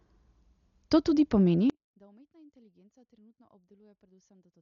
To tudi pomeni, da umetna inteligenca trenutno obdeluje predvsem